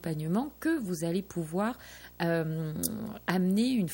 d'accompagnement que vous allez pouvoir euh, amener une